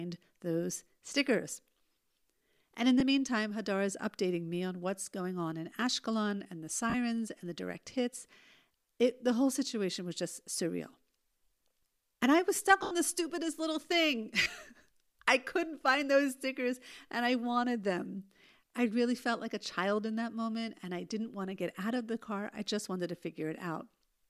those stickers. And in the meantime, Hadar is updating me on what's going on in Ashkelon and the sirens and the direct hits. It, the whole situation was just surreal. And I was stuck the stupidest little thing. I couldn't find those stickers and I wanted them. I really felt like a child in that moment and I didn't want to get out of the car. I just wanted to figure it out.